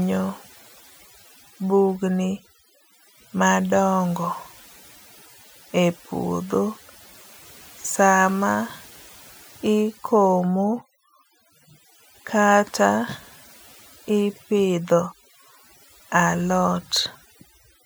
bugni madongo e puodho sama ikomo kata ipidho alot.